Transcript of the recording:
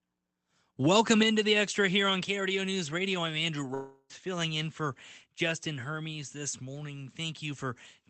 Welcome into the extra here on KRDO News Radio. I'm Andrew Rogers, filling in for Justin Hermes this morning. Thank you for